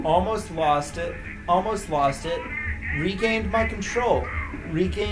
almost lost it. Almost lost it. Regained my control. Regained